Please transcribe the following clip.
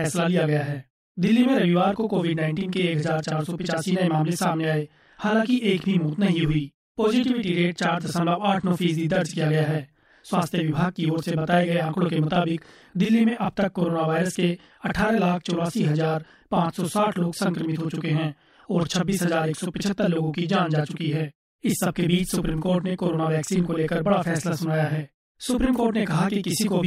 फैसला लिया गया है दिल्ली में रविवार को कोविड 19 के एक नए मामले सामने आए हालांकि एक भी मौत नहीं हुई पॉजिटिविटी रेट चार दशमलव आठ नौ फीसदी दर्ज किया गया है स्वास्थ्य विभाग की ओर से बताए गए आंकड़ों के मुताबिक दिल्ली में अब तक कोरोना वायरस के अठारह लाख चौरासी हजार पाँच सौ साठ लोग संक्रमित हो चुके हैं और छब्बीस हजार एक सौ पिछहत्तर लोगों की जान जा चुकी है इस सबके बीच सुप्रीम कोर्ट ने कोरोना वैक्सीन को लेकर बड़ा फैसला सुनाया है सुप्रीम कोर्ट ने कहा कि किसी को भी